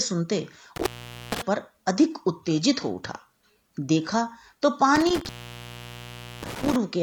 सुनते पर अधिक उत्तेजित हो उठा देखा तो पानी पूर्व के